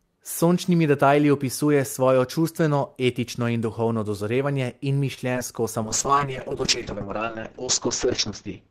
S sočnimi detajli opisuje svoje čustveno, etično in duhovno dozorevanje in mišljenjsko osamosvajanje od očetove moralne ozkosrčnosti.